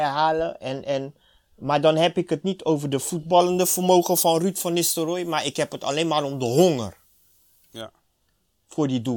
halen. En, en, maar dan heb ik het niet over de voetballende vermogen van Ruud van Nistelrooy. Maar ik heb het alleen maar om de honger. Ja. Voor die